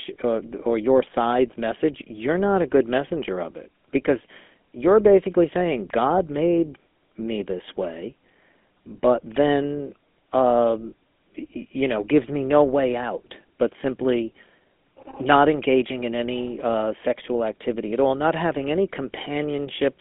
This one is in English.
or, uh, or your side's message, you're not a good messenger of it because you're basically saying God made me this way, but then uh, you know gives me no way out, but simply not engaging in any uh, sexual activity at all, not having any companionship